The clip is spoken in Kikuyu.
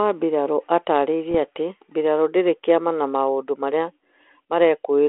wa mbirarũ ataraĩirie atĩ mbirarũ ndĩrĩ kĩama na mũndũ marĩa merekũĩrwo